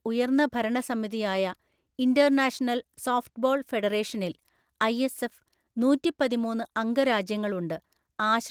ഉയർന്ന ഭരണസമിതിയായ international softball ഫെഡറേഷനിൽ (ഐഎസ്എഫ്) നൂറ്റിപ്പതിമൂന്ന് അംഗരാജ്യങ്ങളുണ്ട് (ആശ്രിത